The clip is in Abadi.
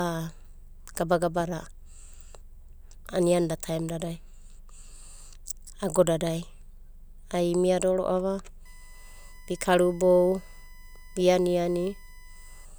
a'a gebagabada anianida taem dadai agodada ai imiado ro'ava vikarubou, vi aniani.